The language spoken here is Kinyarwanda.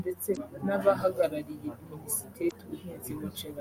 ndetse n’abahagarariye Minisiteri ifite ubuhinzi mu nshingano